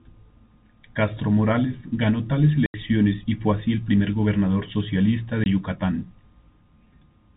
Castro Morales ganó tales elecciones y fue así el primer gobernador socialista de Yucatán.